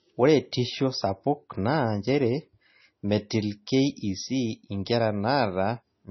Ore tisho sapuk naa nchere metil KEC inkera naata